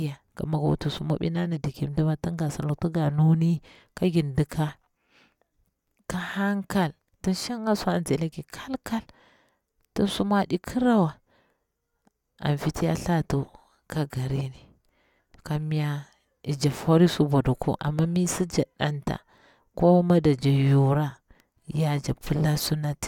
ni nya, kal migir wutisar mwabui nati ana digi mɗini ma tig ga sidi laku ta nga nuni kagirɗika ka han kal, tin nshanga su atiz alagir kal kal, tin sumaɗi kirawa, an fiti ya thatuka garinni, kamnya ijikti fori su duku amma mi si jakti ɗanta, ko mi dak jakti yura ya jakti pila su nati